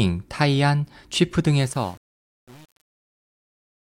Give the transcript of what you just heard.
타이안, 취프 등에서 용의자 103명을